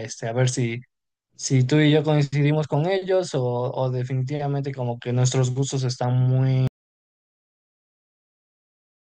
este, a ver si, si tú y yo coincidimos con ellos o, o definitivamente como que nuestros gustos están muy